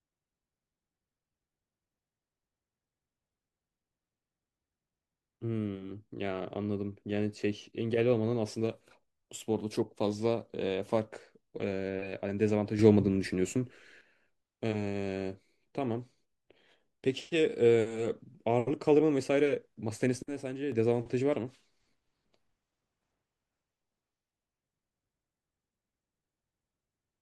hmm, ya anladım. Yani şey engelli olmanın aslında bu sporda çok fazla e, fark e, hani dezavantajı olmadığını düşünüyorsun. E, tamam. Peki e, ağırlık kaldırma vesaire masa tenisinde sence dezavantajı var mı?